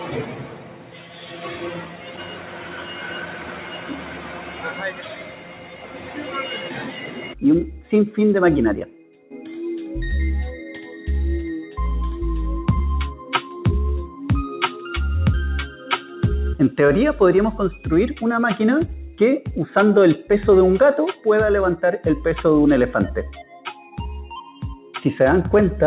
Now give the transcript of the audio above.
y un sinfín de maquinaria. En teoría podríamos construir una máquina que usando el peso de un gato pueda levantar el peso de un elefante. Si se dan cuenta,